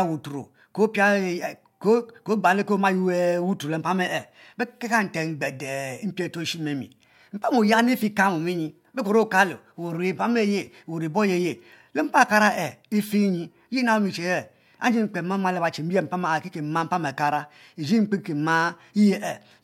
wutuo e e e ama yuor wutuo le mpam e e kan kan gbede mpie areto eshim emi mmpam oyie ya efa ka mom nyi be kperue okulo weh owu mpam aye we ori ibo ayeye mpam ekara ife nyi yi nab mi enk mpam mke mam mpam akara iri mkpe ki ma yiyee